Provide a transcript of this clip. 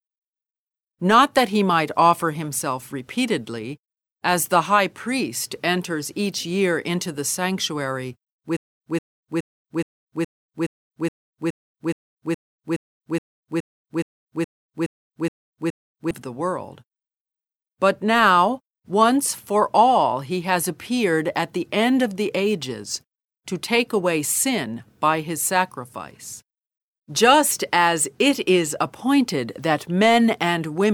Not that he might offer himself repeatedly, as the high priest enters each year into the sanctuary with of the world. But now, once for all, he has appeared at the end of the ages to take away sin by his sacrifice. Just as it is appointed that men and women